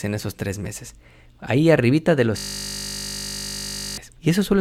en esos tres meses. Ahí arribita de los dólares. Y eso solo